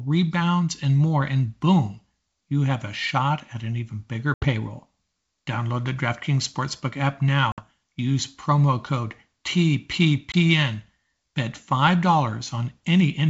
rebounds, and more, and boom, you have a shot at an even bigger payroll. Download the DraftKings Sportsbook app now. Use promo code TPPN. Bet $5 on any